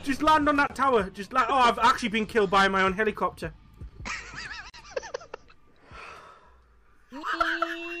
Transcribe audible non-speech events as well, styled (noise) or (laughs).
Just land on that tower. Just like... Oh, I've actually been killed by my own helicopter. (laughs)